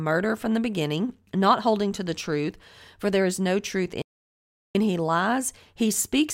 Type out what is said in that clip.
murderer from the beginning, not holding to the truth, for there is no truth in When he lies, he speaks